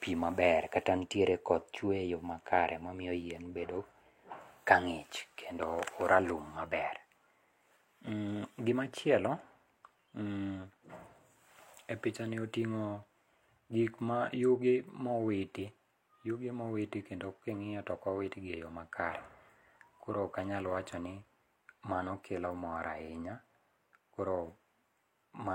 pii maber, kata ntiere koth chwe e yoo makare mamio yien bedo ka ng'ich kendo oralum maber. Mm gima chielo mm e pichani oting'o gikma yugi mowiti, yugi emowiti kendo king'io toko witgi e yoo makare. Koro okanyal wacho ni mano kelo mor ahinya, koro